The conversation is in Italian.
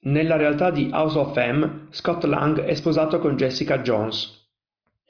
Nella realtà di "House of M", Scott Lang è sposato con Jessica Jones.